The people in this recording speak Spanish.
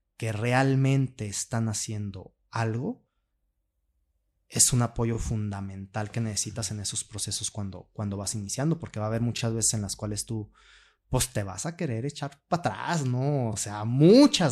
que realmente están haciendo algo, es un apoyo fundamental que necesitas en esos procesos cuando, cuando vas iniciando, porque va a haber muchas veces en las cuales tú, pues te vas a querer echar para atrás, ¿no? O sea, muchas